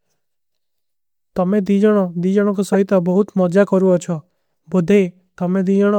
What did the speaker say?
ତମେଂ ଦୀଜଣୋଂ ଦୀଜଣୋଂ କୋ ସହୀତା ବହୁତ ମଜା କରୂଆ ଅଚ୍ଛୋ। ବୋଦେ ତମେଂ ଦୀଜଣୋଂ